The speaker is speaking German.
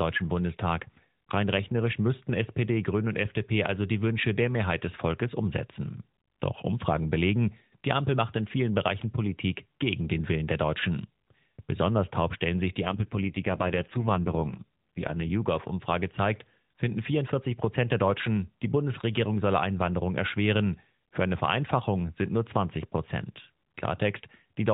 Deutschen Bundestag. Rein rechnerisch müssten SPD, Grün und FDP also die Wünsche der Mehrheit des Volkes umsetzen. Doch Umfragen belegen, die Ampel macht in vielen Bereichen Politik gegen den Willen der Deutschen. Besonders taub stellen sich die Ampelpolitiker bei der Zuwanderung. Wie eine YouGov-Umfrage zeigt, finden 44 Prozent der Deutschen, die Bundesregierung solle Einwanderung erschweren. Für eine Vereinfachung sind nur 20 Prozent. Klartext, die